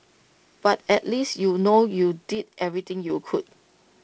but at least you'll know you did everything you could